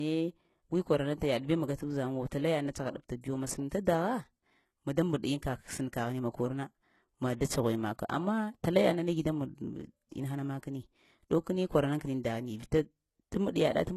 Naye gwə kwarananta yaɗe bow magata uzaŋwa tala yaɗana tagha ɗəb ta biwo masnanta dagha mada mbɗ-yan kagh snkanghi makar na mada tsaghe maka amma tala yaɗe na negə mago inaha na makni ɗowkni kwaranan kni dagha vitatmaɗ yaɗa tmaɗ